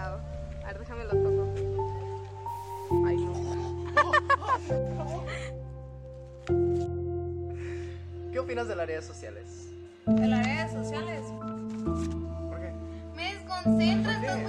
A ver, déjame lo toco. Ay, no. ¿Qué opinas de las redes sociales? ¿De las redes sociales? ¿Por qué? Me desconcentras, estás muy